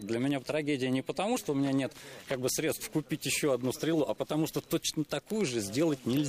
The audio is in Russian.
для меня трагедия не потому, что у меня нет как бы средств купить еще одну стрелу, а потому что точно такую же сделать нельзя